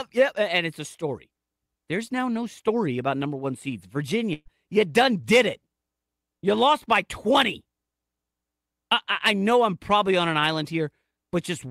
yeah. And it's a story. There's now no story about number one seeds. Virginia, you done did it. You lost by 20. I, I know I'm probably on an island here, but just